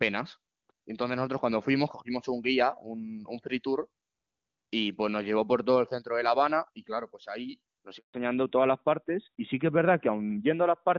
penas. Entonces nosotros cuando fuimos cogimos un guía, un, un free tour, y pues nos llevó por todo el centro de La Habana y claro, pues ahí nos enseñando todas las partes y sí que es verdad que aun yendo a las